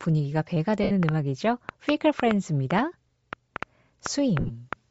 분위기가 배가 되는 음악이죠. Fickle Friends입니다. Swim.